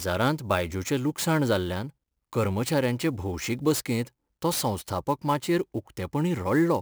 बाजारांत बायजूचें लुकसाण जाल्ल्यान कर्मचाऱ्यांचे भौशीक बसकेंत तो संस्थापक माचयेर उक्तेपणीं रडलो.